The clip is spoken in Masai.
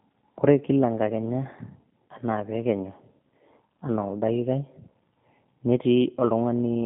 Ore kila inkakenya anaa peekenyu anaa oldakikai netii oltungani